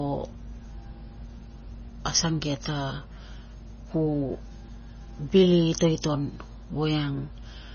asange ta ko bil i itoiton voiang